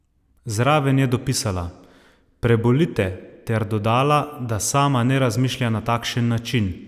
Zraven je dopisala: "Prebolite," ter dodala, da sama ne razmišlja na takšen način.